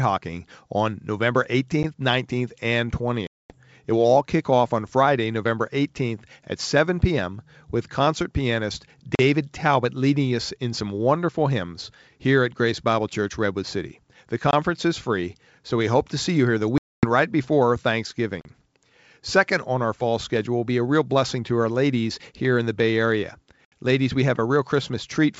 Hocking on November 18th, 19th, and 20th. It will all kick off on Friday, November 18th at 7 p.m. with concert pianist David Talbot leading us in some wonderful hymns here at Grace Bible Church, Redwood City. The conference is free, so we hope to see you here the weekend right before Thanksgiving. Second on our fall schedule will be a real blessing to our ladies here in the Bay Area. Ladies, we have a real Christmas treat for